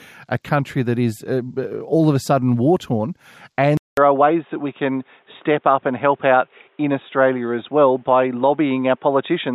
a country that is uh, all of a sudden war torn. And there are ways that we can step up and help out in Australia as well by lobbying our politicians